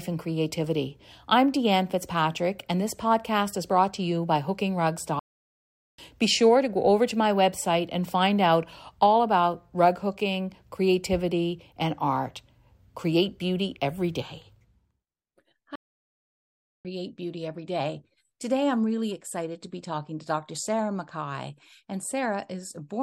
and creativity. I'm Deanne Fitzpatrick, and this podcast is brought to you by hookingrugs.com. Be sure to go over to my website and find out all about rug hooking, creativity, and art. Create Beauty Every Day. Hi, Create Beauty Every Day. Today, I'm really excited to be talking to Dr. Sarah McKay. And Sarah is born